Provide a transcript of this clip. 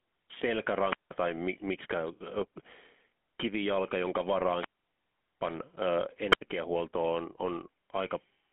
selkäranka tai miksi kivijalka, jonka varaan energiahuolto on, on aika